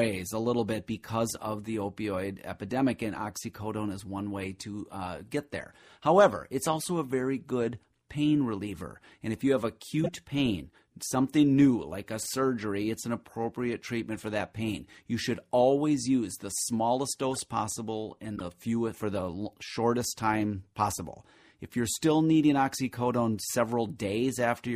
ways a little bit because of the opioid epidemic, and oxycodone is one way to uh, get there. However, it's also a very good pain reliever. And if you have acute pain, something new like a surgery, it's an appropriate treatment for that pain. You should always use the smallest dose possible and the fewest for the shortest time possible. If you're still needing oxycodone several days after